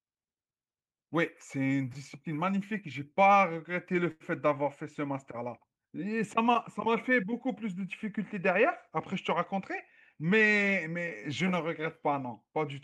Oui, c'est une discipline magnifique. J'ai pas regretté le fait d'avoir fait ce master-là. Et ça m'a, ça m'a fait beaucoup plus de difficultés derrière. Après, je te raconterai. Mais, mais je ne regrette pas, non, pas du